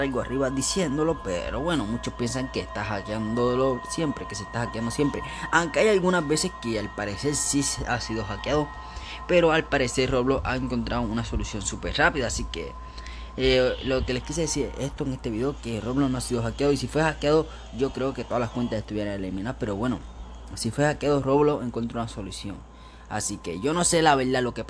algo arriba diciéndolo, pero bueno, muchos piensan que estás hackeándolo siempre, que se está hackeando siempre. Aunque hay algunas veces que al parecer sí ha sido hackeado, pero al parecer Roblox ha encontrado una solución súper rápida, así que... Eh, lo que les quise decir esto en este video que Roblox no ha sido hackeado y si fue hackeado yo creo que todas las cuentas estuvieran eliminadas pero bueno si fue hackeado Roblox encontró una solución Así que yo no sé la verdad lo que